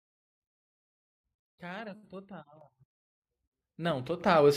Cara, total Não, total,